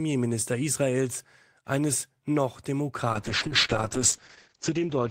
Premierminister Israels, eines noch demokratischen Staates, zu dem